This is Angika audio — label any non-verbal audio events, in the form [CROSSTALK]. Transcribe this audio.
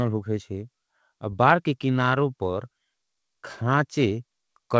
होगेंचे। बार के किनारों पर खाचे [HESITATION]